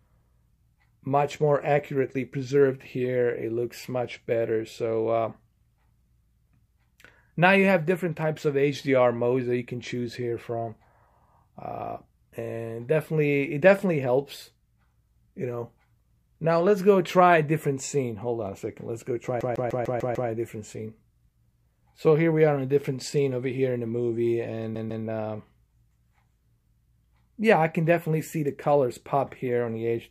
much more accurately preserved here. It looks much better. So uh, now you have different types of HDR modes that you can choose here from. Uh, and definitely, it definitely helps, you know. Now let's go try a different scene. Hold on a second. Let's go try a different scene. So here we are on a different scene over here in the movie. And... Um, yeah, I can definitely see the colors pop here on the